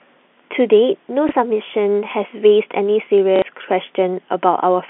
to date no submission has raised any serious question about our